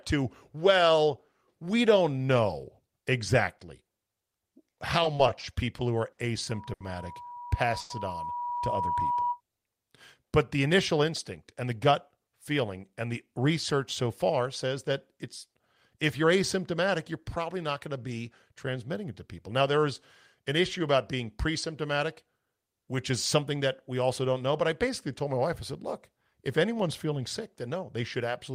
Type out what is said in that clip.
to, well, we don't know exactly how much people who are asymptomatic pass it on to other people. But the initial instinct and the gut feeling and the research so far says that it's if you're asymptomatic, you're probably not going to be transmitting it to people. Now there is an issue about being pre-symptomatic, which is something that we also don't know. But I basically told my wife, I said, look, if anyone's feeling sick, then no, they should absolutely